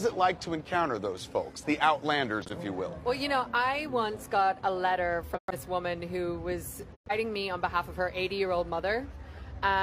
it like to encounter those folks, the outlanders, if you will? Well, you know, I once got a letter from this woman who was writing me on behalf of her 80 year old mother.